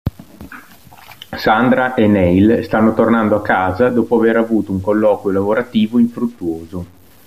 Sandra e Neil stanno tornando a casa dopo aver avuto un colloquio lavorativo infruttuoso.